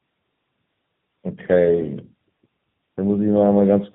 Okay. Da muss ich mal, mal ganz kurz